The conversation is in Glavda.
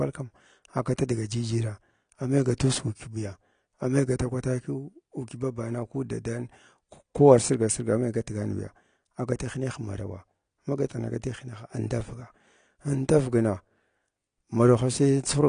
vakpalkam a gata dga jijiva ammai gatus ukyə biya ammai gata kwataki ikya babana k dadan ko kwagh sirga sirga agh mai gatganbiya agata hineh marawa ma gatghina gat ki hineha andavga mugh ndavgnan maraw ni chuhurgan